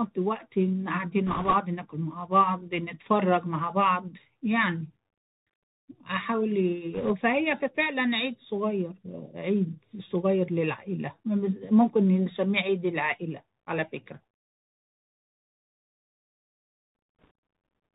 وقت إن قاعدين مع بعض ناكل مع بعض نتفرج مع بعض يعني احاول ي- فهي ف- فعلا عيد صغير عيد صغير للعائلة ممكن نسميه عيد العائلة على فكرة